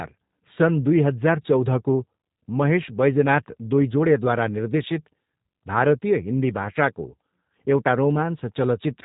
सन् दुई हजार चौधको महेश वैजनाथ डोइजोडेद्वारा निर्देशित भारतीय हिन्दी भाषाको एउटा रोमान्स चलचित्र